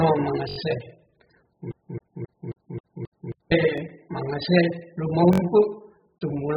mengese mangese lumompu